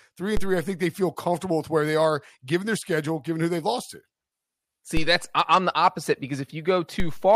Three and three, I think they feel comfortable with where they are, given their schedule, given who they've lost to. See, that's I'm the opposite because if you go too